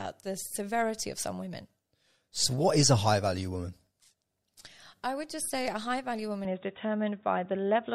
about the severity of some women. So, what is a high value woman? I would just say a high value woman is determined by the level